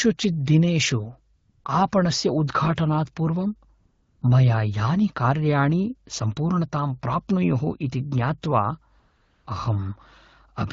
केषुचित् दिनेषु आपणस्य उद्घाटनात् पूर्वं मया यानि कार्याणि सम्पूर्णतां प्राप्नुयुः इति ज्ञात्वा अहं